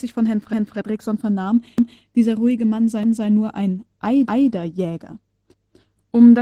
ich von Herrn Fredriksson vernahm, dieser ruhige Mann sei nur ein Eiderjäger. Um